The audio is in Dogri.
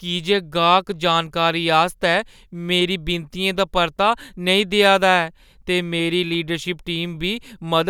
की जे गाह्‌क जानकारी आस्तै मेरे विनतियें दा परता नेईं देआ दा ऐ ते मेरी लीडरशिप टीम बी